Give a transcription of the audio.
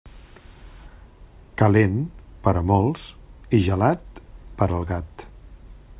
Calent, per a molts, i gelat, per al gat.